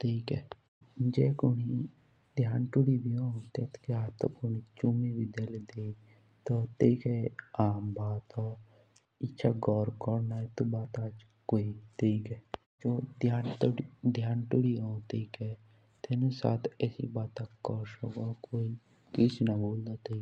पोलैंड मुँज जुस दियंतुदी होन तो तेनुके साथ बाता भी लयी आओकन।